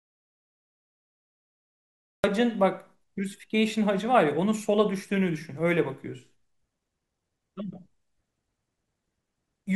hacın bak crucifixion hacı var ya onun sola düştüğünü düşün. Öyle bakıyorsun. Tamam mı?